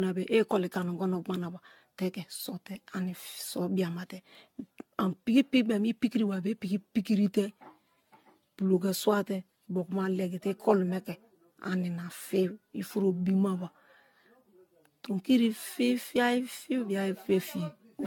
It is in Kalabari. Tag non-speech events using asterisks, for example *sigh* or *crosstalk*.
be-e i ikoli ke gbanaba te ke sote so biama te *hesitation* piki i bem ipikiriwa bere piki pikiri te pulo ke swate ani na fi ifuro bimabo. Tomi kiri fibia *hesitation* fiye